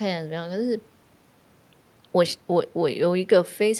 看起来怎么样。可是，我我我有一个非